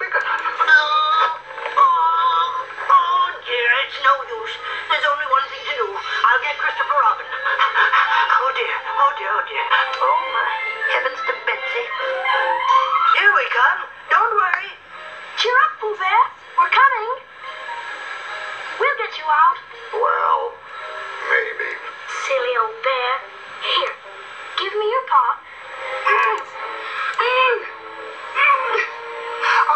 big enough. Oh, oh, oh, dear, it's no use. There's only one thing to do. I'll get Christopher Robin. Oh, dear, oh, dear, oh, dear. Oh, my heavens to Betsy. Here we come. Don't worry. Cheer up, Pooh Bear you out? Well, maybe. Silly old bear. Here, give me your paw.